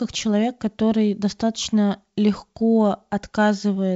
как человек, который достаточно легко отказывает,